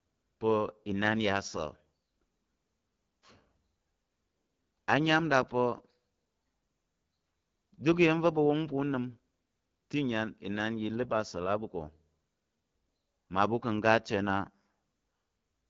pa̱ inan yà asa̱l ayam ɗak pa̱ duk iya̱m va̱ ɓu wong pa̱ u nəm te inan ya i ləp asa̱l á ɓu ko, mmaɓu ka̱ ngga achən á